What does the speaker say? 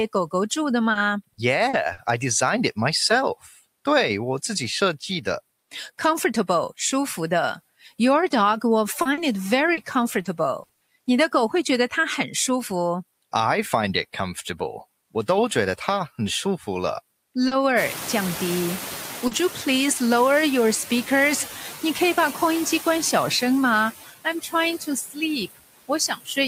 狗狗住的吗？Yeah, I designed it myself. 对我自己设计的。Comfortable，舒服的。Your dog will find it very comfortable. 你的狗会觉得它很舒服。I find it comfortable. 我都觉得它很舒服了。Lower，降低。would you please lower your speakers? 你可以把扩音机关小声吗 i am trying to sleep. 我想睡